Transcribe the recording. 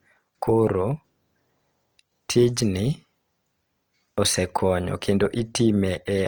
Koro tijni osekonyo kendo itime e